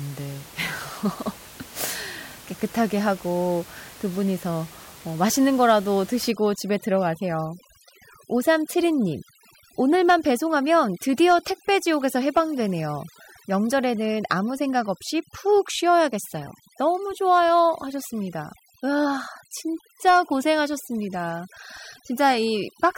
깨끗하게 하고 두 분이서 어, 맛있는 거라도 드시고 집에 들어가세요. 5372님, 오늘만 배송하면 드디어 택배 지옥에서 해방되네요. 명절에는 아무 생각 없이 푹 쉬어야겠어요. 너무 좋아요. 하셨습니다. 와, 진짜 고생하셨습니다. 진짜 이